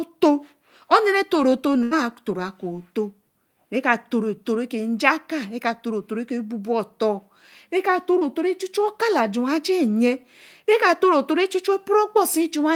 otou oneh reke tou-oh-tou nor awali-otou, reka tou-oh-tou reke nji akaa reke tou-oh-otou reka buabua otōr reka tou-oh-tou reka achu-chu okalā juu aja nyi reka tou-oh-tou reke chu-chu pro obosi juu